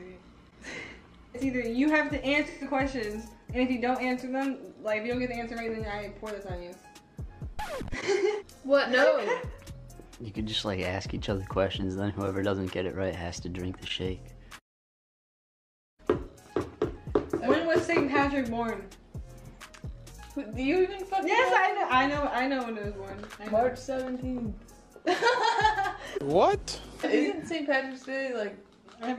second. it's either you have to answer the questions, and if you don't answer them, like if you don't get the answer right, then I pour this on you. what? No! you could just like ask each other questions, then whoever doesn't get it right has to drink the shake when was St. Patrick born? Do you even fucking Yes, know? I know. I know. I know when it was born. March 17th. what? Isn't St. Patrick's Day like? I have